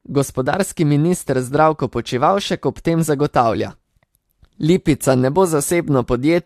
Gospodarski minister Zdravko Počivalšek ob tem zagotavlja: "Lipica ne bo zasebno podjetje,